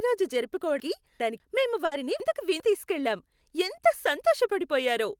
పెళ్లిరోజు జరుపుకోడానికి మేము వారిని విందుకి తీసుకెళ్ళాం. ఎంత సంతోషపడిపోయారో!